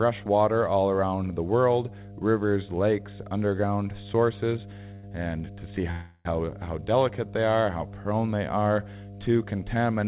water all around the world rivers lakes underground sources and to see how, how delicate they are how prone they are to contamination